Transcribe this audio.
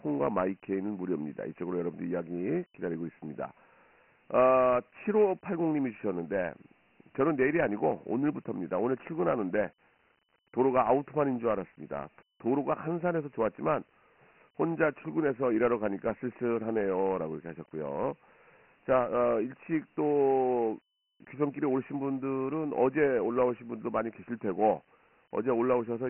콩과 마이케이는 무료입니다. 이쪽으로 여러분들 이야기 기다리고 있습니다. 아, 어, 7580님이 주셨는데 저는 내일이 아니고 오늘부터입니다. 오늘 출근하는데 도로가 아우토만인줄 알았습니다. 도로가 한산해서 좋았지만 혼자 출근해서 일하러 가니까 쓸쓸하네요. 라고 이렇게 하셨고요. 자, 어, 일찍 또 귀성길에 오신 분들은 어제 올라오신 분들도 많이 계실 테고 어제 올라오셔서